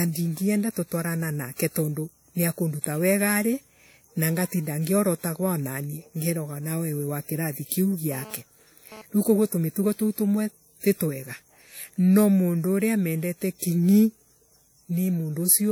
ndingienda tutwarana nake tondu niakunduta wegari nongatinda ngiorotagwa ananie ngiragwa anawe wi wa kirathi kiu giake. Riu koguo tumitugo tuo tumwe ti twega. No mundu uria mendete kinyi nii mundu ucio